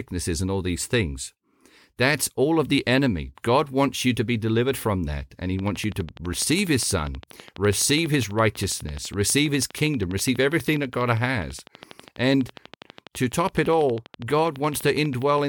sicknesses and all these things. That's all of the enemy. God wants you to be delivered from that, and He wants you to receive His Son, receive His righteousness, receive His kingdom, receive everything that God has. And to top it all, God wants to indwell